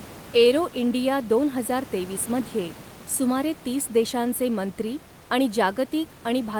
arrow India दोन हजार तेवीस मध्ये सुमारे तीस देशांचे मंत्री आणि जागतिक आणि